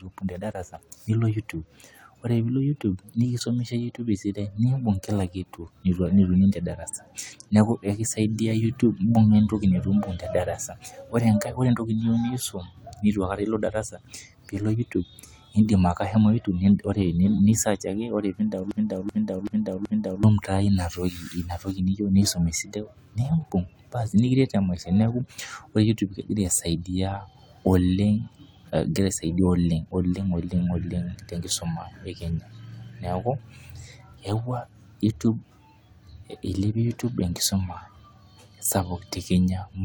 te darasa, nilo you tube ,nikisomesha you tube entoki nibung Kila kitu. neeku ekisaidiae pee itum aibung' entoki neitu I ung te darasa. ore neitu aikatai iisum neitu aikata ilo darasa. nilo you tube.ni search ake nikiret taa maisha neeku, ore you tube egira aisaidia oleng tolosho le